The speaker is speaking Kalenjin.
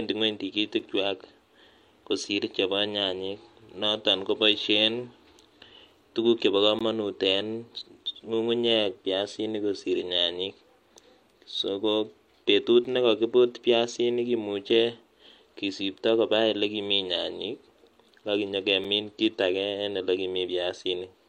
ingweny tigitikwach kosiir chebo nyanyek, noton kopoishen tuguk chebo kamanut eng ng'ung'unyek piasinik kosiir nyanyek, so petut nekakiput piasinik komuche kesipta likimi nyanyek akipekemin kiit age eng likimi piasinik,